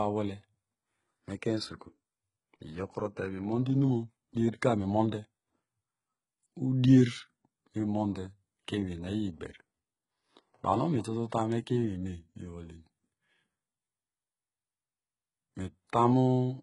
mekeny usokun miyokurote mimodeinumo udierka mimonde udier mimond ekenyewena iyigber banu mitututam mekeny eweyme mitamu